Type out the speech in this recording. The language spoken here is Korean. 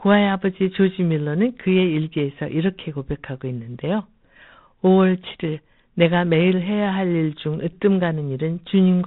고아의 아버지 조지 밀러는 그의 일기에서 이렇게 고백하고 있는데요. 5월 7일 내가 매일 해야 할 일 중 으뜸 가는 일은 주님과